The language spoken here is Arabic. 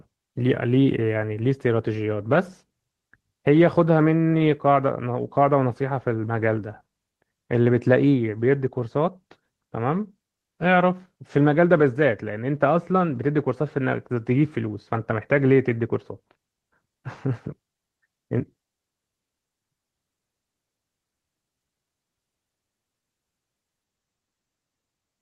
ليه ليه يعني ليه استراتيجيات بس هي خدها مني قاعدة قاعدة ونصيحة في المجال ده اللي بتلاقيه بيدي كورسات تمام اعرف في المجال ده بالذات لان انت اصلا بتدي كورسات في انك تجيب فلوس فانت محتاج ليه تدي كورسات إن-